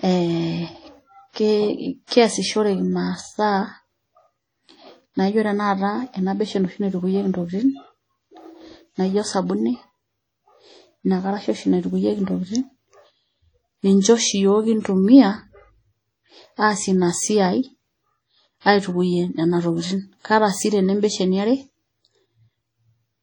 ee keasishore masaa naijo tanakata enabeshen naitukunyeki ntokitin naijo osabuni ,inakarasha oshi naitukunyeki ntokitin ninche oshi yiok kintumia aasie inasiai aitukunye nona tokitin ata naa mbesheni are